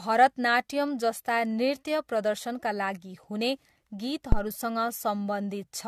भरतनाट्यम जस्ता नृत्य प्रदर्शनका लागि हुने गीतहरूसँग सम्बन्धित